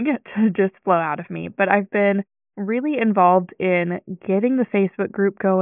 to just flow out of me, but I've been really involved in getting the Facebook group